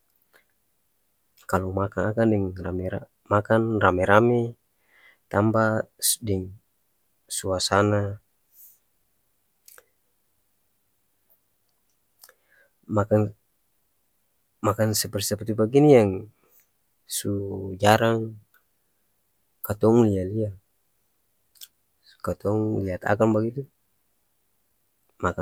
kalo makang akang deng rame ra makan rame-rame tamba su deng suasana makang makan seperti-seperti begini yang su jarang katong lia-lia katong liat akang bagitu makan